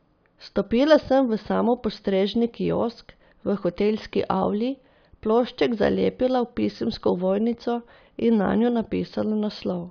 Stopila sem v samopostrežni kiosk v hotelski avli, plošček zalepila v pisemsko ovojnico in nanjo napisala naslov.